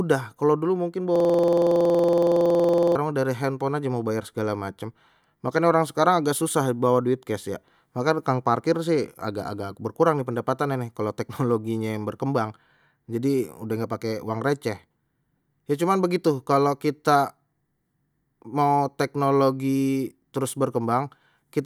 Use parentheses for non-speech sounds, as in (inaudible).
mudah kalau dulu mungkin bawa sekarang mah udah ada handphone aja mau bayar segala macam, makanya orang sekarang agak susah bawa duit kes ya (unintelligible) kang parkir sih agak-agak berkurang nih pendapatane nih kalau teknologinye berkembang jadi udah nggak pakai uang receh. Ya cuman begitu kalau kita mau teknologi terus berkembang kita